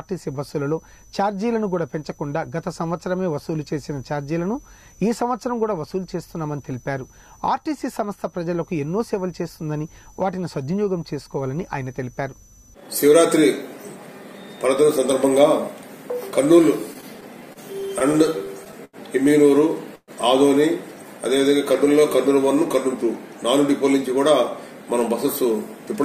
RTC బస్సులలో ఛార్జీలను కూడా పెంచకుండా గత సంవత్సరమే వసూలు చేసిన ఛార్జీలను ఈ సంవత్సరం కూడా వసూలు చేస్తున్నామని తెలిపారు ఆర్టీసీ సంస్థ ప్రజలకు ఎన్నో సేవలు చేస్తుందని వాటిని సద్వినియోగం చేసుకోవాలని ఆయన తెలిపారు శివరాత్రి పర్వదిన సందర్భంగా కర్నూలు అండ్ ఎమ్మినూరు ఆదోని అదేవిధంగా కర్నూలులో కర్నూలు వన్ కర్నూలు టూ నాలుగు డిపోల నుంచి కూడా మనం బస్సెస్ తిప్పడం